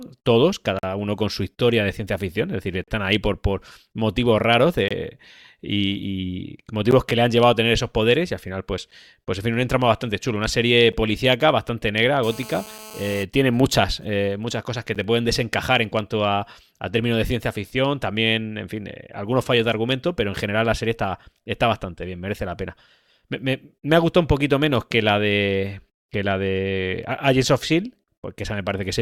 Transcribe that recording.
todos, cada uno con su historia de ciencia ficción, es decir, están ahí por, por motivos raros de y, motivos que le han llevado a tener esos poderes. Y al final, pues, pues en fin, un entramado bastante chulo. Una serie policíaca bastante negra, gótica. Eh, tiene muchas, eh, muchas cosas que te pueden desencajar en cuanto a, a términos de ciencia ficción. También, en fin, eh, algunos fallos de argumento, pero en general la serie está, está bastante bien, merece la pena. Me, me, me ha gustado un poquito menos que la de. que la de. Agents of Shield, porque esa me parece que es